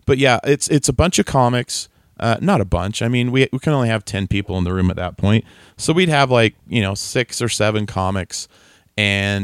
But yeah, it's it's a bunch of comics. Uh, not a bunch. I mean, we we can only have ten people in the room at that point, so we'd have like you know six or seven comics, and